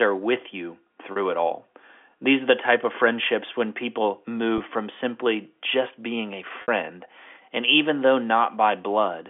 are with you through it all. These are the type of friendships when people move from simply just being a friend, and even though not by blood,